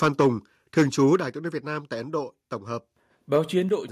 Phan Tùng, thường trú Đại tiếng Việt Nam tại Ấn Độ, tổng hợp. Báo chí Ấn Độ dành